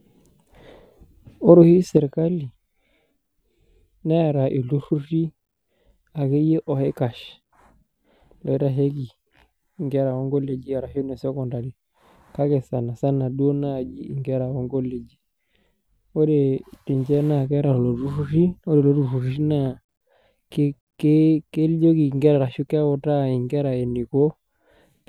Ore oshi sirkali neeta ilturruri akeyie oikash loitasheki inkera onkoleji arashu ine sekondari kake sanasana duo naaji inkera onkoleji ore ninche naa keeta lelo turruri ore lelo turruri naa kei kejoki inkera arashu keutaa inkera eniko